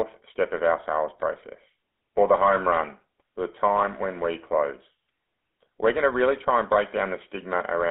step of our sales process, or the home run, the time when we close. We're going to really try and break down the stigma around